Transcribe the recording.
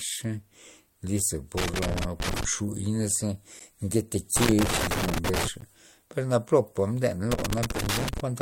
yix liza por na jwa'n xuy na ze nke te key xis men per na popa ben lo jwa'na ken kuan